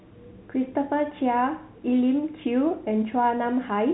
Christopher Chia Elim Chew and Chua Nam Hai